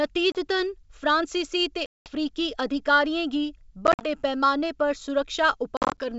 नतीजतन, फ्रांसीसी ते अफ्रीकी अधिकारियें गी बड्डे पैमाने पर सुरक्षा उपाऽ करने